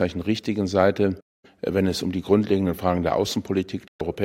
richtigen Seite, äh, wenn es um die grundlegenden Fragen der Außenpolitik, europäischen